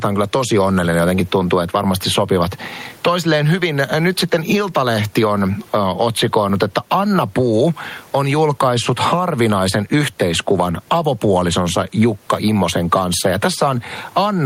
kyllä tosi onnellinen, jotenkin tuntuu, että varmasti sopivat toisilleen hyvin. Nyt sitten Iltalehti on otsikoinut, että Anna Puu on julkaissut harvinaisen yhteiskuvan avopuolisonsa Jukka Immosen kanssa. Ja tässä on Anna